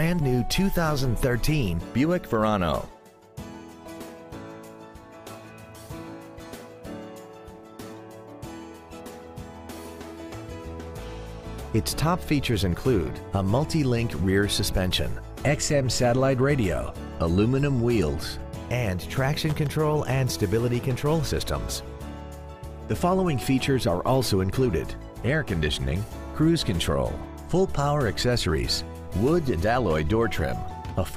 brand new 2013 Buick Verano. Its top features include a multi-link rear suspension, XM satellite radio, aluminum wheels, and traction control and stability control systems. The following features are also included air conditioning, cruise control, full power accessories, wood and alloy door trim, a